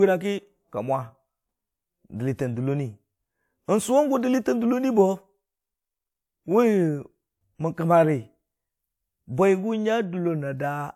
bwira kii ka mwa dəlli tən dəlloni, n'sʊwangʊ dəki tən dəlloni bo, wʊ man kəmarari, bwigʊ nya dəllon a da